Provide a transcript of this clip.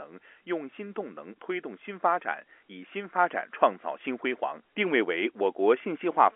能，用新动能推动新发展，以新发展创造新辉煌，定位为我国信息化